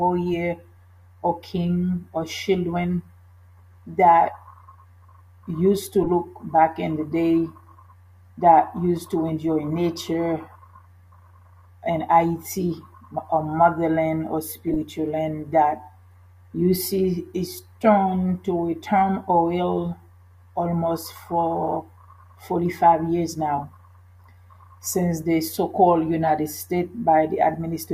warrior or king or children that used to look back in the day that used to enjoy nature and Ayiti or motherland or spiritual land that you see is turned to a term oil almost for 45 years now since the so called United States by the administration